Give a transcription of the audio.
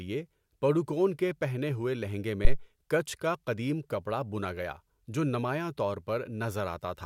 لیے، پڈوکون کے پہنے ہوئے لہنگے میں کچھ کا قدیم کپڑا بنا گیا جو نمایاں طور پر نظر آتا